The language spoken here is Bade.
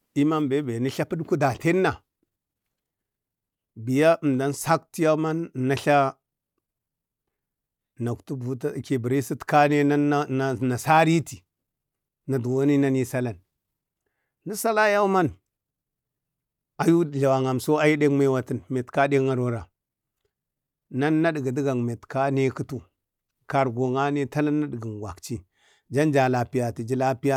linam be be nətla puɗku daten biya emda sakti yauman nu tla nantla buta kibərisən kane nan na na na sariti. Nə duwan na ni salana ni salan yauman ayu jlawang so ayu deng miyuwatin metka deng arora nan nadgi du gang metka neketu kalgil nane tala nadgo dun gwakci janja lapiyati ju lapiyatua